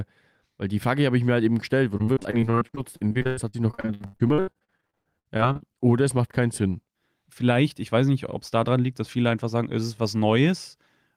weil die Frage habe ich mir halt eben gestellt, warum wird es eigentlich noch nicht genutzt? Entweder es hat sich noch keiner drum gekümmert, ja, oder es macht keinen Sinn. Vielleicht, ich weiß nicht, ob es daran liegt, dass viele einfach sagen, es ist was Neues